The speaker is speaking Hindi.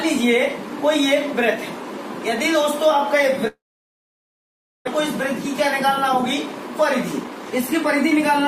लीजिए कोई एक व्रत है यदि दोस्तों आपका एक व्रत आपको इस व्रत की क्या निकालना होगी परिधि इसकी परिधि निकालना